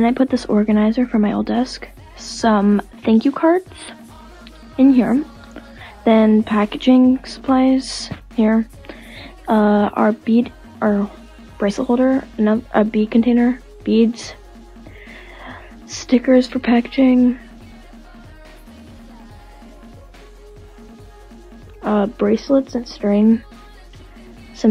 I put this organizer for my old desk, some thank you cards in here, then packaging supplies here, uh, our bead, our bracelet holder, another, a bead container, beads, stickers for packaging, uh, bracelets and string, some